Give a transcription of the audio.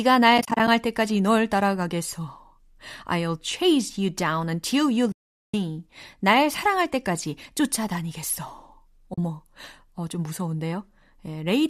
네가 날 사랑할 때까지 널 따라가겠어. I'll chase you down until you me. 날 사랑할 때까지 쫓아다니겠어. 어머, 어, 좀 무서운데요? 예, 레이디